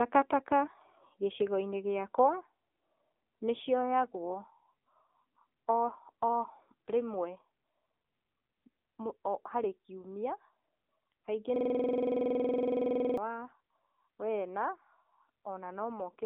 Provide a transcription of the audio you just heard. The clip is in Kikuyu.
Takataka gĩcigo-inĩ gĩakwa, nĩ cioyagwo o, o rĩmwe harĩ kiumia, kaingĩ wa, wena, ona no moke